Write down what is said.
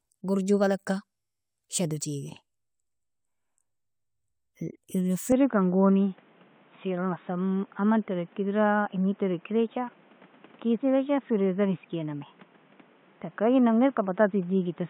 gorjoga'laka shado tigi. iron firgikan goni sera samm aman trek idra imid trek idacha kisil idacha freezeral iskenamie, taka iighina'n gherka batatis digidta